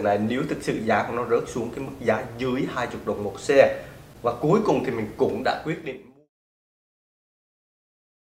này nếu thực sự giá của nó rớt xuống cái mức giá dưới 20 đồng một xe và cuối cùng thì mình cũng đã quyết định mua cái stock của United Healthcare này